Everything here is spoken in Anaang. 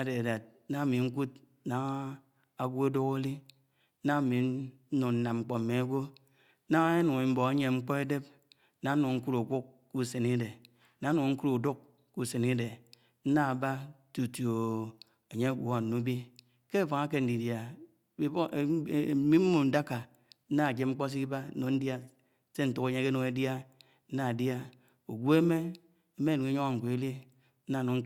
àde làd kè àmj kud na agwo̱ àduk à l i i ńah ami ńun ńam nkpo mme agino̱ ńah eńun èbọh ḿien nkpo èdep àmi ńkud akuk ke usen ide, ka na nkud nkud ke uson ide. Nnaba tutuu anye aguo nnvwi ke aton ake ndidia, ami mmo ndaka, nna jemnkpo siba rvn ndia, se ntok ejen ekelung edia, nnadia, ugweme emanun iyono nwed lli nnalung